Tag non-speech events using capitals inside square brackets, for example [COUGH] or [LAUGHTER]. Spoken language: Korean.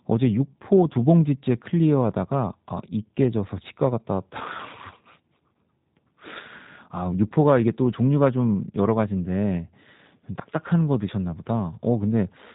어제 육포 두 봉지째 클리어하다가 아, 입 깨져서 치과 갔다 왔다. [LAUGHS] 아, 육포가 이게 또 종류가 좀 여러 가지인데 딱딱한 거 드셨나 보다. 어, 근데